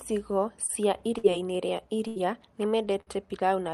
icigo cia Iria-inĩ rĩa Iria nĩ mendete pilau na